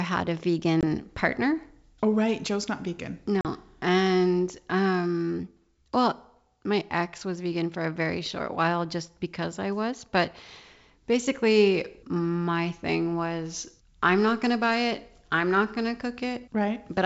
had a vegan partner. Oh, right. Joe's not vegan. No. And, um, well, my ex was vegan for a very short while just because I was. But basically, my thing was I'm not going to buy it. I'm not going to cook it. Right. But